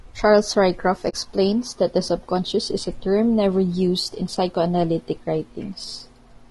Charles Rycroft explains that the subconscious is a term "never used in psychoanalytic writings".